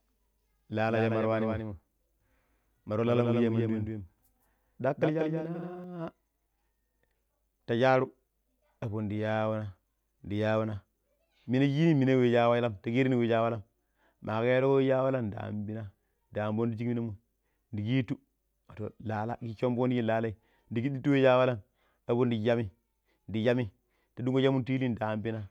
Laalaa shamar wanimo mar wa laa-laa mo kiji amandi weem ɗakkillishi yamminaa ta shaaru abon ndi yuwuna ndi yawuuna mina shine muna wa waim ta kareni we shi a walam ma kero we shi a walam ndi amfon ti shile minai ndi keetu soomboi shi laa- laai ndi kiɗittu wa. Shi a walam abo ndi sammi ndi sammi ta ɗunkon ti ili ndi ambina